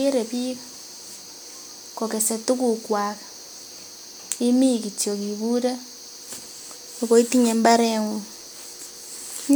ikere biik kokese tukuk kwak imii kityok ibure ako itinye mbaret ng'ung